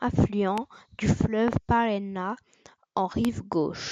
affluent du fleuve Paraná en rive gauche.